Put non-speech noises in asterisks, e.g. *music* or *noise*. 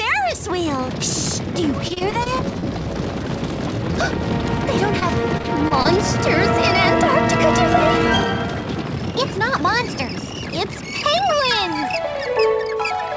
Ferris wheel. Shh! Do you hear that? *gasps* they don't have monsters in Antarctica, do they? It's not monsters. It's